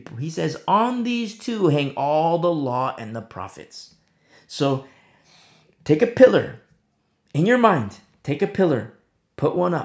people. He says, on these two hang all the law and the prophets. So take a pillar in your mind, take a pillar, put one